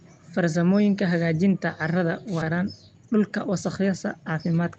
Farsamooyinka hagaajinta carrada karaan dhulka wasakhaysan caafimaadka.